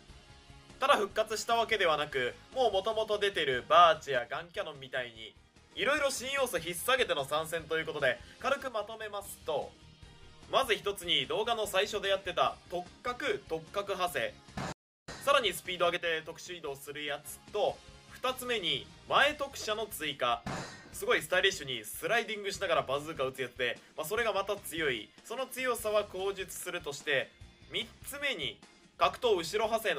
ただ復活したわけではなくもう元々出てるバーチやガンキャノンみたいにいろいろ新要素引っ提げての参戦ということで軽くまとめますとまず一つに動画の最初でやってた特角特角派生さらにスピード上げて特殊移動するやつと2つ目に前特殊の追加すごいスタイリッシュにスライディングしながらバズーカ打つやつで、まあ、それがまた強いその強さは口述するとして3つ目に格闘後ろ派生